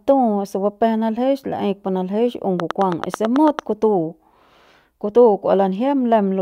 jui se bupje naljix laei kon naljix o ngukuang y si mut kutu, kutu kua lanjiem lem